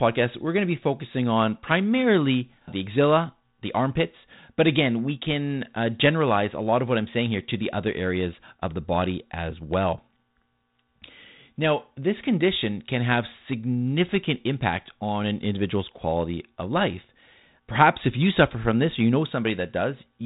podcast, we're going to be focusing on primarily the axilla, the armpits. But again, we can uh, generalize a lot of what I'm saying here to the other areas of the body as well. Now, this condition can have significant impact on an individual's quality of life. Perhaps if you suffer from this or you know somebody that does, you